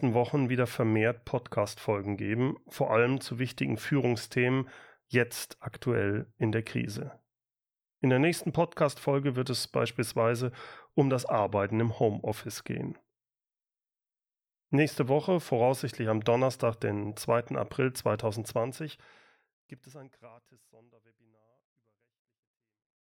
Wochen wieder vermehrt Podcast-Folgen geben, vor allem zu wichtigen Führungsthemen jetzt aktuell in der Krise. In der nächsten Podcast-Folge wird es beispielsweise um das Arbeiten im Homeoffice gehen. Nächste Woche, voraussichtlich am Donnerstag, den 2. April 2020, gibt es ein gratis Sonderwebinar über rechtliche Themen,